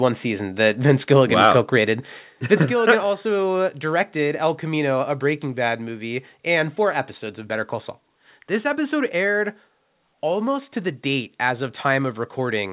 one season that Vince Gilligan wow. co-created. Vince Gilligan also directed El Camino, a Breaking Bad movie, and four episodes of Better Call Saul. This episode aired almost to the date as of time of recording,